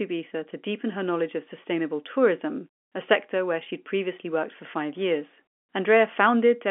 to Ibiza to deepen her knowledge of sustainable tourism, a sector where she'd previously worked for five years. Andrea founded